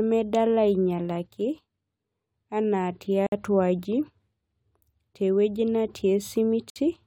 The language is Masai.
pemedala inyalaki ana tiatua aji ana tewuei nemetii esimuti